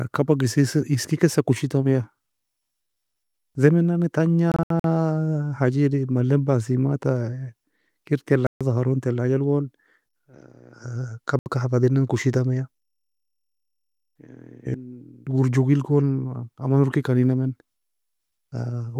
kabaka eskis eskikesa koshitameia, zemen nanne tagna haje jedid malay bassin bata kir تلاجة zahron talajal gon kabaka hafadena koshitamiya in gour jogel gon aman orkika neinamain,